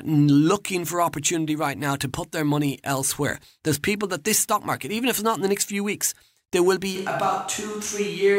looking for opportunity right now to put their money elsewhere. There's people that this stock market, even if it's not in the next few weeks, there will be about two, three years